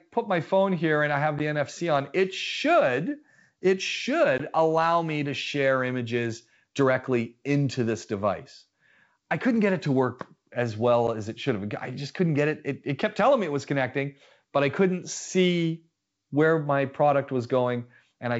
put my phone here and I have the NFC on, it should it should allow me to share images directly into this device. I couldn't get it to work as well as it should have. I just couldn't get it. It, it kept telling me it was connecting, but I couldn't see where my product was going and I